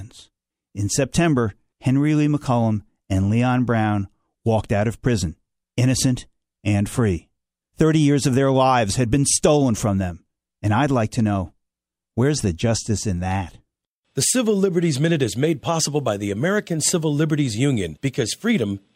In September, Henry Lee McCollum and Leon Brown walked out of prison, innocent and free. Thirty years of their lives had been stolen from them. And I'd like to know where's the justice in that? The Civil Liberties Minute is made possible by the American Civil Liberties Union because freedom